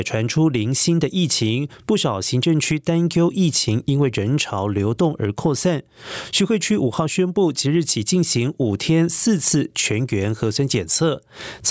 传出零星的疫情，不少行政区担忧疫情因为人潮流动而扩散。徐汇区五号宣布，即日起进行五天四次全员核酸检测